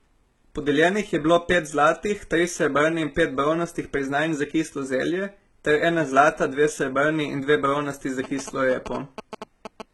Podeljenih je bilo pet zlatih, tri srebrne in pet bronastih priznanj za kislo zelje ter ena zlata, dve srebrni in dve bronasti za kislo repo.